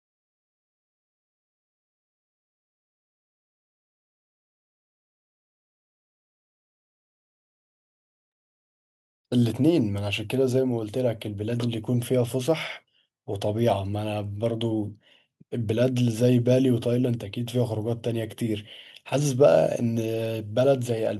الاتنين ما انا عشان كده زي ما قلت لك البلاد اللي يكون فيها فسح وطبيعة ما انا برضو البلاد اللي زي بالي وتايلاند اكيد فيها خروجات تانية كتير حاسس بقى ان بلد زي